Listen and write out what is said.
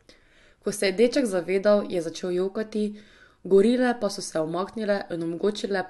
Ko se je deček zavedel, je začel jokati, gorile pa so se umaknile in omogočile